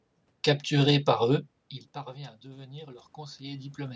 Capturé par eux, il parvient à devenir leur conseiller